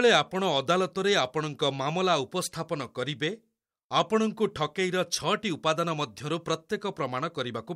ଆପଣ ଅଦାଲତରେ ଆପଣଙ୍କ ମାମଲା ଉପସ୍ଥାପନ କରିବେ, ଆପଣଙ୍କୁ ଠକେଇର ଛଅଟି ଉପାଦାନ ମଧ୍ୟରୁ ପ୍ରତ୍ୟେକ ପ୍ରମାଣ କରିବାକୁ